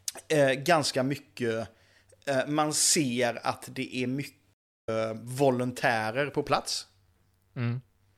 Eh, ganska mycket, eh, man ser att det är mycket volontärer på plats. Mm.